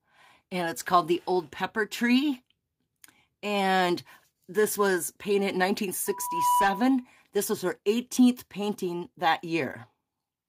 and it's called The Old Pepper Tree. And this was painted in 1967. This was her 18th painting that year.